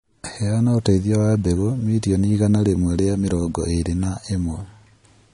Heana ũteithio wa mbegũ mirioni igana rĩmwe ria mĩrongo ĩrĩ na ĩmwe